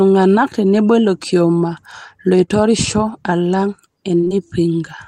ltung'ana tenebo ilo kioma loitorisha alang' enaipinga